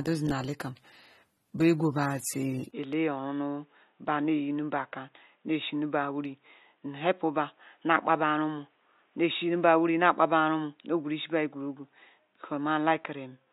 nzi na ali kam weh go ba nu wub neh iyini bah kah neshiba wuri ne gurusi bah igwirigu